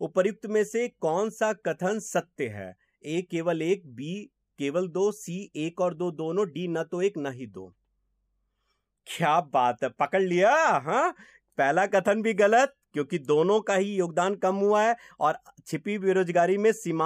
उपयुक्त में से कौन सा कथन सत्य है ए केवल एक बी केवल दो सी एक और दो दोनों डी न तो एक न ही दो क्या बात है पकड़ लिया हा पहला कथन भी गलत क्योंकि दोनों का ही योगदान कम हुआ है और छिपी बेरोजगारी में सीमांत